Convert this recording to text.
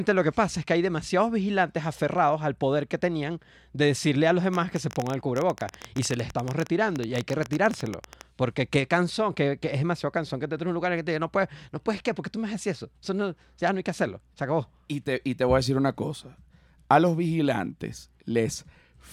lo que pasa es que hay demasiados vigilantes aferrados al poder que tenían de decirle a los demás que se pongan el cubrebocas y se les estamos retirando y hay que retirárselo. Porque qué cansón, que, es demasiado canción que te trae un lugar que te diga, no puedes, no puedes qué, porque tú me haces eso. Eso ya no hay que hacerlo. Se acabó. Y te, y te voy a decir una cosa. A los vigilantes les